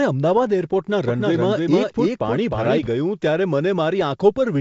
અમદાવાદ એરપોર્ટના રનવેમાં એક ફૂટ પાણી ભરાઈ ગયું ત્યારે મને મારી આંખો પર